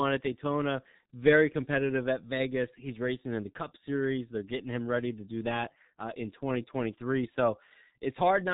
at Daytona, very competitive at Vegas. He's racing in the Cup Series. They're getting him ready to do that uh, in 2023. So it's hard not